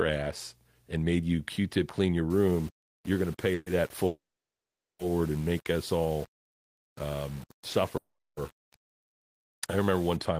ass and made you Q-tip clean your room. You're going to pay that forward and make us all um, suffer. I remember one time